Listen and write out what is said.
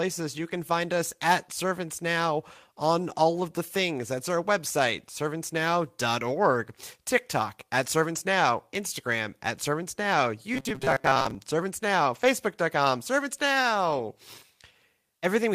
places, you can find us at Servants Now on all of the things. That's our website, servantsnow.org, TikTok at Servants Now, Instagram at Servants Now, YouTube.com, Servants Now, Facebook.com, Servants Now. Everything we